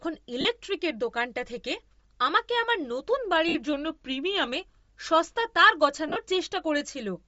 যখন ইলেকট্রিকের দোকানটা থেকে আমাকে আমার নতুন বাড়ির জন্য প্রিমিয়ামে সস্তা তার গছানোর চেষ্টা করেছিল।